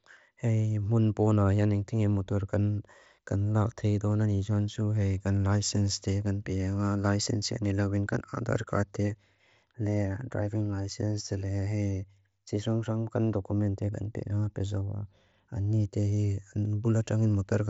Hei, mun bóla yá ning tíngi mutúrkan kan lákthéi dónani yánsú hei kan láisénz téi kan pí ánga láisénz yáni labhín kan ándarkát téi le driving licence le hei tísángsáng kan dokumen téi kan pí ánga praesába. Áni téi buláchángin mutúrkan